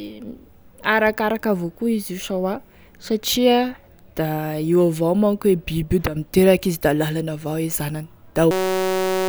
arakaraka avao koa izy io sa hoa, satria da io avao manko e biby io da miteraky izy da lalany avao e zanany da